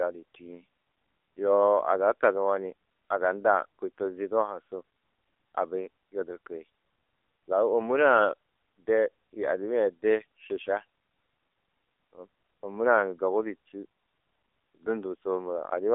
ndua ni yûtiĩ, yoo ada taduwo ni ada nduã kôi to zidu-ã ho su abi yodurki. Lau ômuree-ã de yê adibaa-ã de šiša. Ômuree-ã ni dogu du čî, du ndûusoo muro adibaa-ã